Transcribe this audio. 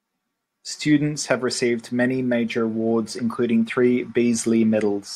Students have received many major awards including three Beazley Medals.